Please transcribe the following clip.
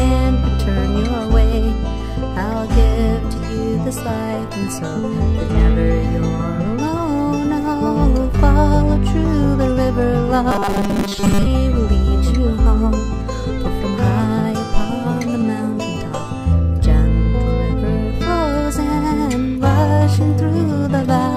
can turn your way. I'll give to you this life, and so whenever you're alone, I'll follow true the river love, and she will lead you home. For from high upon the mountain top, the gentle river flows, and rushing through the valley